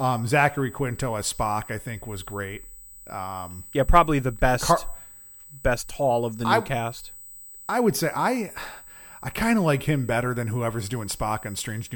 Um, Zachary Quinto as Spock, I think, was great. Um, yeah, probably the best Car- best tall of the new I, cast. I would say I I kind of like him better than whoever's doing Spock on Strange